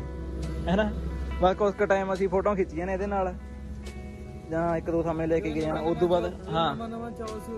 ਹੈਨਾ ਬਸ ਕੁਝ ਕ ਟਾਈਮ ਅਸੀਂ ਫੋਟੋਆਂ ਖਿੱਚੀਆਂ ਨੇ ਇਹਦੇ ਨਾਲ ਜਾਂ ਇੱਕ ਦੋ ਸਮੇਂ ਲੈ ਕੇ ਗਏ ਆ ਉਦੋਂ ਬਾਅਦ ਹਾਂ